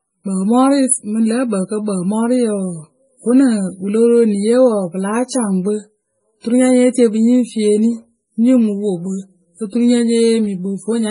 Kpǝǝmɔrʊɩ mǝŋ lǝ̌ ǝkpǝǝkǝ kpǝǝmɔrʊɩ wǝǝ, vonɨ wǝ lo ro eniyɛ wǝǝ, pɨ láa caŋ kpǝ oturu nya nyée tie kpǝ nyǝ ŋ fieeni, nyǝ mǝ wo kpǝ oturu nya nyée mɨ kpǝ. Vo nya